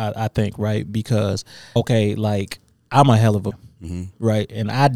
I, I think, right? Because okay, like I'm a hell of a mm-hmm. right? And I